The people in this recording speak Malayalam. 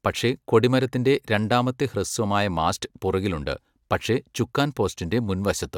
പക്ഷേ കൊടിമരത്തിന്റെ രണ്ടാമത്തെ ഹ്രസ്വമായ മാസ്റ്റ് പുറകിൽ ഉണ്ട്, പക്ഷേ ചുക്കാൻപോസ്റ്റിന്റെ മുൻവശത്ത്.